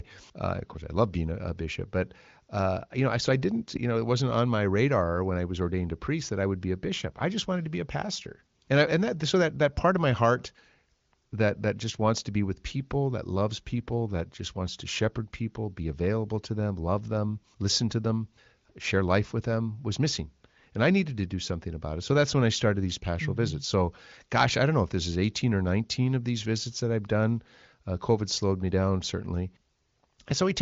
uh, of course, I love being a, a bishop. But uh, you know, so I didn't. You know, it wasn't on my radar when I was ordained a priest that I would be a bishop. I just wanted to be a pastor, and I, and that so that that part of my heart that that just wants to be with people, that loves people, that just wants to shepherd people, be available to them, love them, listen to them, share life with them was missing. And I needed to do something about it. So that's when I started these pastoral mm-hmm. visits. So, gosh, I don't know if this is 18 or 19 of these visits that I've done. Uh, COVID slowed me down, certainly. And so we